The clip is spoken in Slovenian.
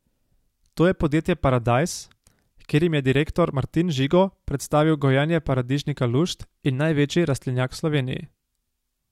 To je podjetje Paradajz, kjer jim je direktor Martin Žigo predstavil gojenje paradižnika Lušt in največji rastlinjak v Sloveniji.